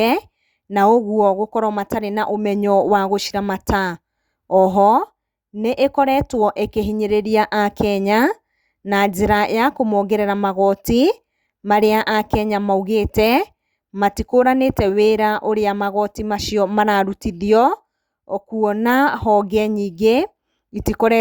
na ũguo gũkorwo matarĩ na ũmenyo wa gũciramata. Oho, nĩ ĩkoretwo ĩkĩhinyĩrĩria Akenya na njĩra ya kũmongerera magooti marĩa Akenya maugĩte matikũranĩte wĩra ũrĩa magooti macio mararutithio, o kwona honge nyingĩ itikoretwo